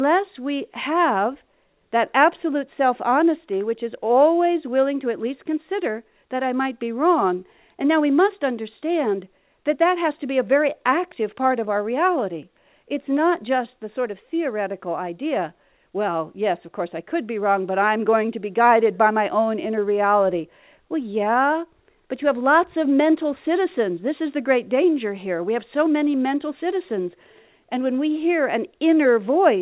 unless we have that absolute self honesty, which is always willing to at least consider that I might be wrong, and now we must understand that that has to be a very active part of our reality. It's not just the sort of theoretical idea, well, yes, of course I could be wrong, but I'm going to be guided by my own inner reality. Well, yeah, but you have lots of mental citizens. This is the great danger here. We have so many mental citizens. And when we hear an inner voice,